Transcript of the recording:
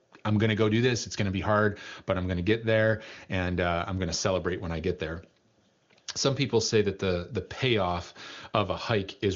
I'm going to go do this. It's going to be hard, but I'm going to get there, and uh, I'm going to celebrate when I get there some people say that the the payoff of a hike is